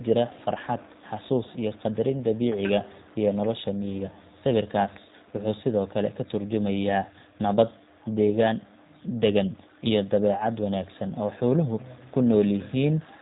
jira farxad, xasuus, iyo qadarin dabiiciga iyo nolosha miyiga. Sawirkaas wuxuu sidoo kale ka turjumayaa nabad, degaan daggan, iyo dabeecad wanaagsan oo xooluhu ku noolyihiin,